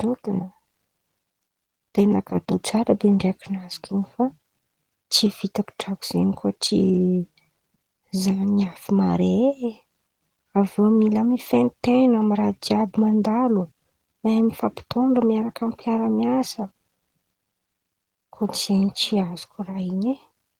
fosondrotan̈a, ten̈a kadô tsara be ndraiky nazoko in̈y fa tsy vitako drako zen̈y koa tsy zaho niafy mare e, avy eo mila mahafehy ten̈a amy raha jiàby mandalo, mahay mifampitôndra miaraka amy mpiaramiasa, koa tsy zen̈y tsy azoko raha in̈y e.